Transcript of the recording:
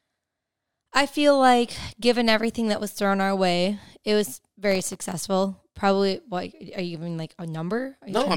I feel like given everything that was thrown our way, it was very successful. Probably what are you even like a number? No, trying? I'm